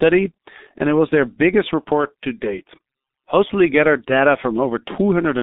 study? And it was their biggest report to date. Hostfully gathered data from over